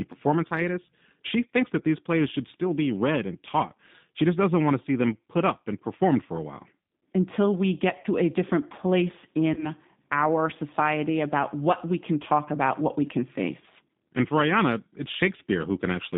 performance hiatus, she thinks that these plays should still be read and taught. She just doesn't want to see them put up and performed for a while. Until we get to a different place in our society about what we can talk about, what we can face. And for Ayanna, it's Shakespeare who can actually